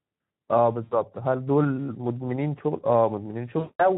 اه بالظبط هل دول مدمنين شغل اه مدمنين شغل لو